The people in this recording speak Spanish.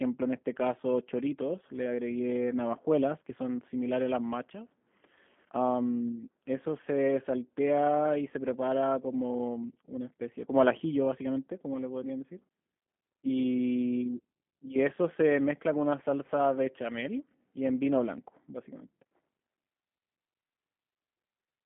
ejemplo, en este caso, choritos, le agregué navajuelas, que son similares a las machas. Am, eso se saltea y se prepara como una especie, como al ajillo básicamente, como le podrían decir. Y, y eso se mezcla con una salsa bechamel y en vino blanco, básicamente.